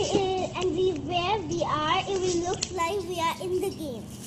uh, and we wear VR we are in the game